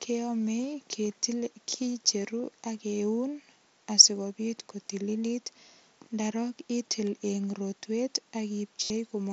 keame, kicheru ak keun asigopit kotililit, ndarok itil eng rotwet ak ipchei komong